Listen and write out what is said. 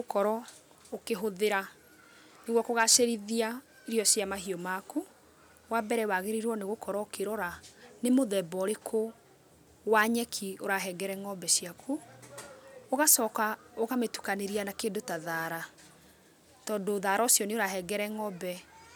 gũkoro ũkĩhũthĩra nĩguo kũgacĩrithia irio cia mahiũ maku, wa mbere wagĩrĩirwo nĩ gũkoro ũkĩrora nĩ mũthemba ũrĩkũ wa nyeki ũrahengere ng'ombe ciaku, ũgacoka ũkamĩtukanĩria na kĩndũ ta thara tondũ thara ũcio nĩ ũrahengere ng'ombe